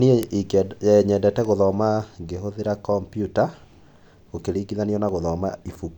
Niĩ nyendete gũthoma ngĩhũthĩra kompyuta, gũkĩringithanio na gũthoma ibuku.